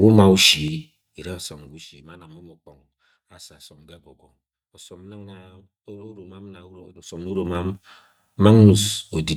uma ushi ine ọsọm gwo ushi ma nam umu kpong asi asọm ga egwugwu osom nang na uromo am ọsọm uromo am magnua odidi